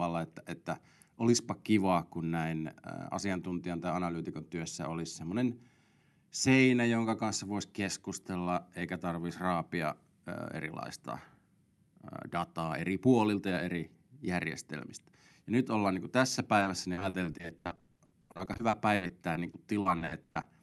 tavalla, että, että olisipa kiva, kun näin äh, asiantuntijan tai analyytikon työssä olisi semmoinen seinä, jonka kanssa voisi keskustella, eikä tarvitsisi raapia äh, erilaista äh, dataa eri puolilta ja eri järjestelmistä. Ja nyt ollaan niin tässä päivässä, niin ajateltiin, että on aika hyvä päivittää niin tilanne, että –